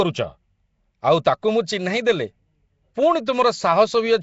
କରୁଛ, ଆଉ ତା'କୁ ମୁଁ ଚିହ୍ନାଇ ଦେଲେ ପୁଣି ତୁମର ସାହସ ବି